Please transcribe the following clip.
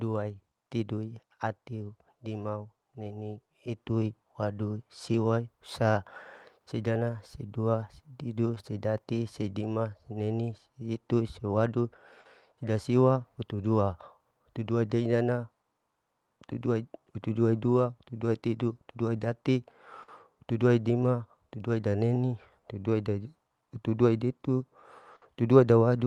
duai, tidui, atiu, dimau, neni, hitui, wadui, siwai, husa, sai dana, sai dua, sai tidu, sai dati, sai dima, sai neni, sai hitui, sai wadu, sai ida siwa, hutu dua, hutu duai idana, hutu dua-hutu duai dua, hutu duai tidu, hutu duai dati, hutu duai dima, hutu dua daneni, hutu dua hutu dua detu, hutu dua dawadu,